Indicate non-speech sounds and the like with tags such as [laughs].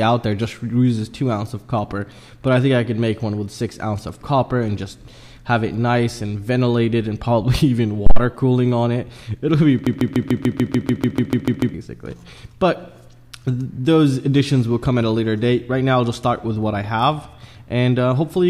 out there just uses two ounce of copper, but I think I could make one with six ounce of copper and just have it nice and ventilated and probably [laughs] even water cooling on it. It'll be pretty basically. But those additions will come at a later date. Right now, I'll just start with what I have. And uh, hopefully, you